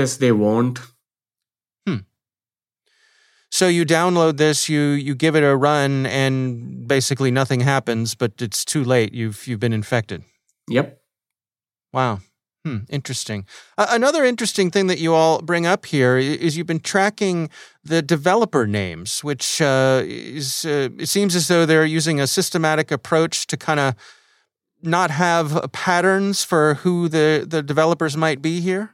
they won't so you download this, you you give it a run, and basically nothing happens. But it's too late. You've you've been infected. Yep. Wow. Hmm, interesting. Uh, another interesting thing that you all bring up here is you've been tracking the developer names, which uh, is uh, it seems as though they're using a systematic approach to kind of not have patterns for who the the developers might be here